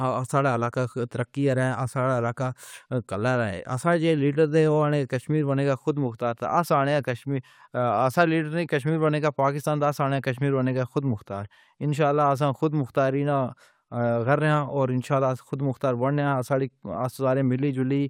الکا ترقی ہے۔ اسارا علاقہ کلا کے ساتھ جے لیڈر دے کشمیر بنے گا خودمختار تو سارے کشمیر اصلی نہیں۔ کشمیر بنے گا پاکستان کا سارا۔ کشمیر بنے گا خودمختار۔ انشاءاللہ خودمختار نے گرمیاں اور انشاءاللہ خودمختار بن گیا ساری ساری ملی جُلی